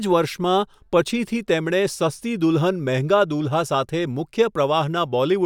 જ વર્ષમાં પછીથી તેમણે 'સસ્તી દુલ્હન મહેંગા દુલ્હા' સાથે મુખ્ય પ્રવાહનાં